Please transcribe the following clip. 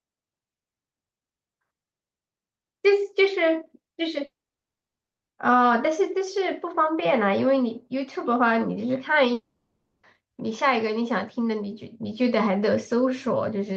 就是就是。哦，但是但是不方便呐、因为你 YouTube 的话，你就是看你下一个你想听的，你就你就得还得搜索，就